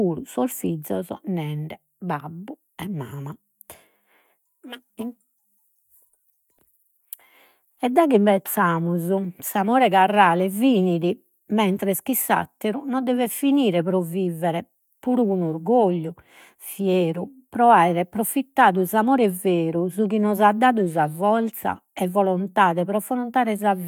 puru sos fizos nende babbu e mama. Ma e daghi imbezzamus s'amore carrale, finit mentres chi s'atteru no devet finire, pro vivere puru cun orgogliu fieru pro aere profittadu s'amore veru, su chi nos at dadu sa forza, e volontade pro affrontare sa